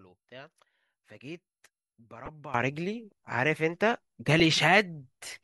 وبتاع فجيت بربع رجلي عارف انت جالي شد